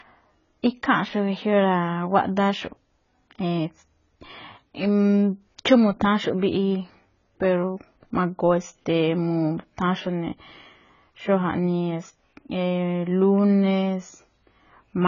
Ikháanꞌxo̱ꞌ ge̱jioꞌ ra̱guaꞌdááxo̱ꞌ, xó mu̱tháánxo̱ꞌ mbiꞌi. Pero magoo mu̱tháánxo̱ꞌ ne̱, xó jaꞌnii, lúne̱s,